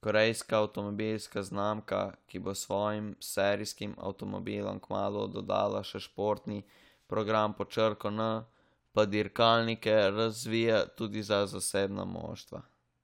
Korejska avtomobilska znamka, ki bo svojim serijskim avtomobilom kmalu dodala še športni program pod črko N, pa dirkalnike razvija tudi za zasebna moštva.